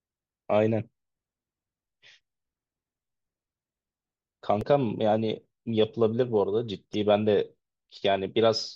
Aynen. Kankam yani yapılabilir bu arada ciddi. Ben de yani biraz